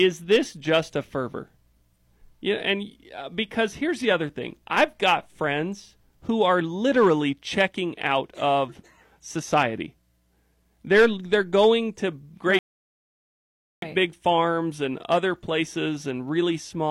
is this just a fervor? Yeah, and uh, because here's the other thing. I've got friends who are literally checking out of society. They're they're going to great right. big farms and other places and really small